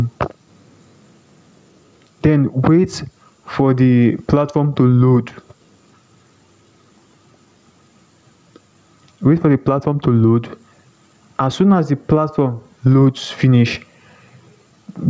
then wait for the platform to load wait for the platform to load as soon as the platform loads finish